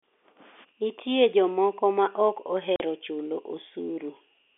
Nitie jomoko ma ok ohero chulo osuru.